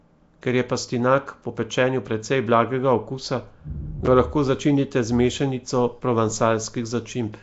Ker je pastinak po pečenju precej blagega okusa, ga lahko začinite z mešanico provansalskih začimb.